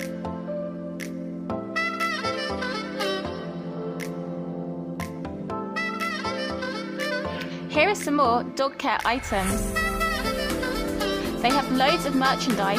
Here are some more dog care items. They have loads of merchandise